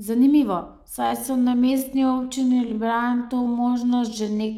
Zanimivo, saj so na Mestni občini Ljubljana to možnost že